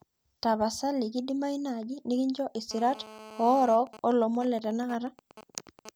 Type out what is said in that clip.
tapasali kidimayu naaji nikincho isirat oo rook oo ilomon le tenakata